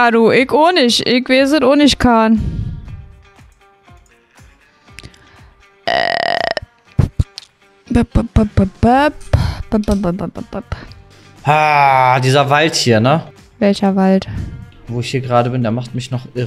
du, ich auch nicht. Ich weiß es auch nicht, Kahn. Ah, dieser Wald hier, ne? Welcher Wald? Wo ich hier gerade bin, der macht mich noch